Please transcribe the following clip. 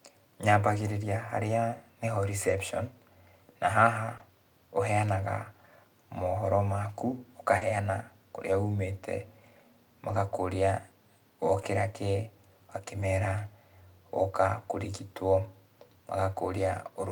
Nyambagĩrĩria harĩa nĩho reception. Na haha, ũheanaga mohoro maku, ũkaheana kũrĩa umĩte, magakũria, wokĩra kĩĩ, ũgakĩmera, woka kũrigitwo. Magakũria